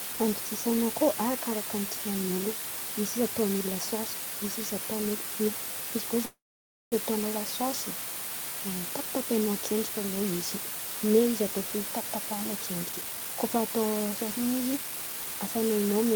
Fandokisan̈a akôho arakaraka tian̈'olo, misy izy ataon̈olo la sôsy misy izy ataon̈olo firiry, fa izy koa izy ataon̈ao la sôsy tapatahan̈ao ankendriky alô izy ne izy atao firiry tapatapan̈a ankendriky, kô fa atao la sôsy in̈y izy afanain̈ao